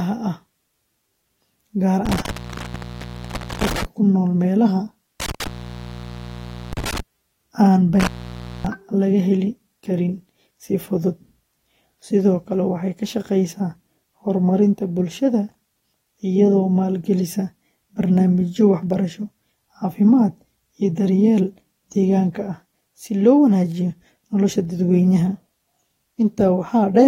ah, gaar ku nool meelaha aan laga heli karin si fudud, sidoo kale waxay ka shaqaysaa horumarinta bulshada iyadoo maalgelisa barnaamijyo waxbarasho, caafimaad, iyo daryeelka deegaanka ah si loo wanaajiyo nolosha dadweynaha Kenya. Intaa waxaa